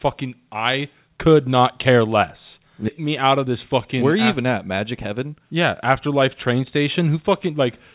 fucking, I could not care less. Yeah. Get me out of this fucking. Where are you af- even at? Magic Heaven? Yeah. Afterlife train station? Who fucking, like,